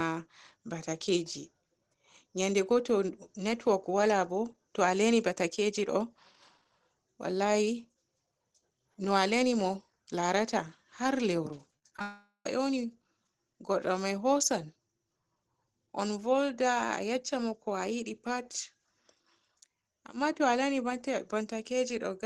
batakeji. Yendego to ne-netwok waala bo, ta leni batakeji ɗo wallahi, no a leni mo laarata har lewru yooni godɗo may hoosan on volda a yecca mo ko a yiɗi pat amma to a leni bata-batakeji ɗo